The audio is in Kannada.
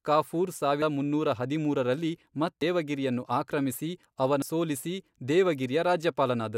ಕಾಫೂರ್ ಸಾವಿರದ ಮುನ್ನೂರ ಹದಿಮೂರರಲ್ಲಿ ಮತ್ತೆ ದೇವಗಿರಿಯನ್ನು ಆಕ್ರಮಿಸಿ, ಅವನನ್ನು ಸೋಲಿಸಿ, ದೇವಗಿರಿಯ ರಾಜ್ಯಪಾಲನಾದನು.